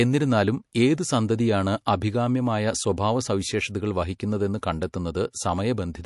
എന്നിരുന്നാലും, ഏത് സന്തതിയാണ് അഭികാമ്യമായ സ്വഭാവസവിശേഷതകൾ വഹിക്കുന്നതെന്ന് കണ്ടെത്തുന്നത് സമയബന്ധിതമാണ്.